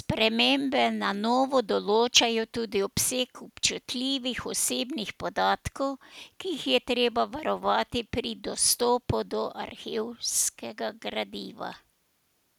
Spremembe na novo določajo tudi obseg občutljivih osebnih podatkov, ki jih je treba varovati pri dostopu do arhivskega gradiva.